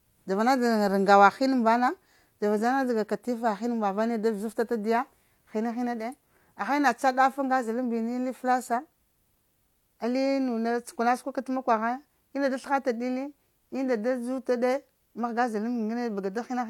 dzava na dzava ka rəngawa hin muŋ vana dzava na dzava ka katifa hin va vane da vəzaftaɗ ta diya hina hina ɗe, aha ina ca ɗaf ŋga zəɗa lambini, li flasa ali nune səkwana səkwa ka t'makwa gha ina da sləha taɗ dili inda da da zuta ɗe inahga zəɗalambini ŋgane, bəga da hina